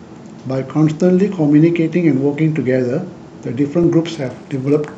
by constantly communicating and working together the different groups have developed